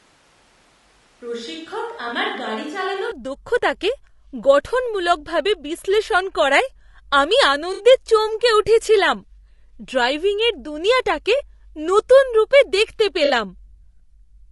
প্রশিক্ষক আমার গাড়ি চালানোর দক্ষতাকে গঠনমূলকভাবে বিশ্লেষণ করায় আমি আনন্দে চমকে উঠেছিলাম। ড্রাইভিংয়ের দুনিয়াটাকে নতুন রূপে দেখতে পেলাম।